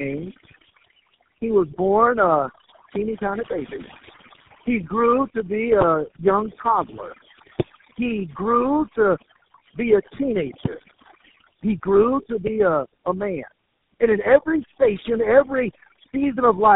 changed. He was born a teeny tiny baby. He grew to be a young toddler. He grew to be a teenager. He grew to be a, a man. And in every station, every season of life,